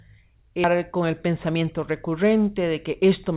el con el pensamiento recurrente de que esto